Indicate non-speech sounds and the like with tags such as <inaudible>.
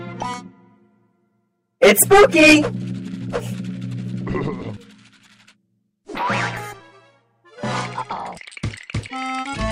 It's spooky! <laughs>